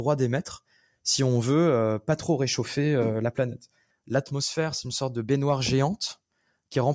droit d'émettre si on veut euh, pas trop réchauffer euh, mm. la planète. L'atmosphère, c'est une sorte de baignoire géante qui est